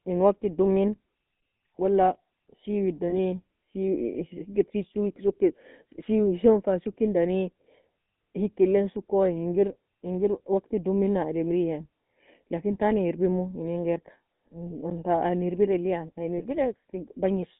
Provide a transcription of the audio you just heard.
in wagtig doumin ولا Seiwidani, Siew hikr seiw sokei siew husan fa sokindani, hikaillaie soko, engir engir wagtig doumina ademri yani, لكن tani erbairmou inin gherka, own ta an erbaireli yan, anerbair'aghsigh bangis.